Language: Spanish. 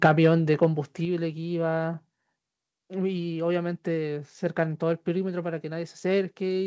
camión de combustible que iba. Y obviamente cercan todo el perímetro para que nadie se acerque